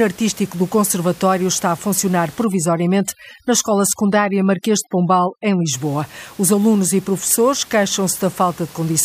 artístico do Conservatório está a funcionar provisoriamente na Escola Secundária Marquês de Pombal, em Lisboa. Os alunos e professores queixam-se da falta de